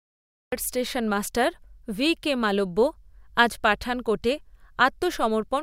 stationmaster V K Malviya আজ পাঠানকোটে আত্মসমর্পণ